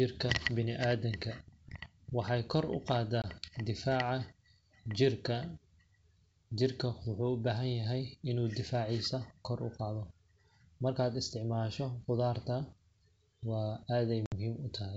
jirka bini adamka ,waxeey kor u qadaa difaaca jirka, jirka waxuu u baahan yahay inuu difaacisa kor u qaado ,markaad isticmaasho qudaarta aad beey muhiim u tahay